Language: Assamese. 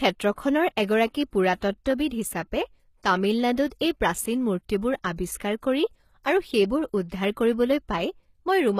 ক্ষেত্ৰখনৰ এগৰাকী পুৰাতত্ত্ববিদ হিচাপে, তামিলনাডুত এই প্ৰাচীন মূৰ্তিবোৰ আৱিষ্কাৰ কৰি আৰু সেইবোৰ উদ্ধাৰ কৰিবলৈ পাই মই